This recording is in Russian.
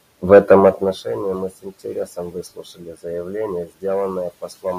В этом отношении мы с интересом выслушали заявление, сделанное послом